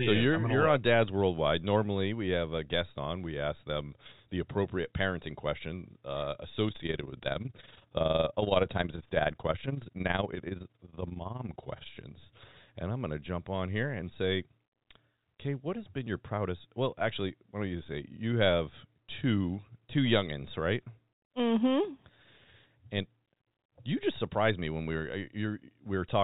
So you're you're on Dad's Worldwide. Normally, we have a guest on. We ask them the appropriate parenting question uh, associated with them. Uh, a lot of times, it's dad questions. Now it is the mom questions, and I'm going to jump on here and say, Kay, what has been your proudest? Well, actually, why don't you say you have two two youngins, right? Mm-hmm. And you just surprised me when we were uh, you are we were talking